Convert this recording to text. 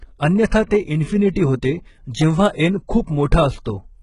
अन्यथा ते इनफ़िनीटी होते जेव्हा एन खूप मोठा असतो.